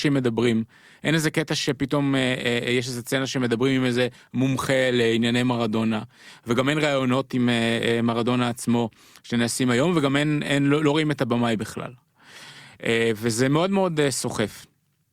ראשים מדברים, אין איזה קטע שפתאום יש איזה סצנה שמדברים עם איזה מומחה לענייני מרדונה וגם אין ראיונות עם מרדונה עצמו שנעשים היום וגם אין, אין לא, לא רואים את הבמאי בכלל. וזה מאוד מאוד סוחף.